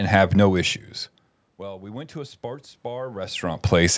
and have no issues. Well, we went to a sports bar restaurant place,